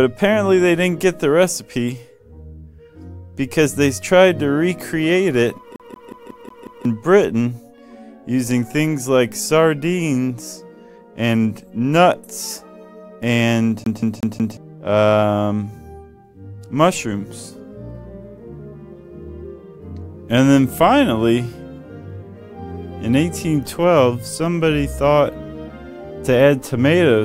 apparently they didn't get the recipe because they tried to recreate it in Britain using things like sardines and nuts and um, mushrooms. And then finally, in 1812, somebody thought to add tomatoes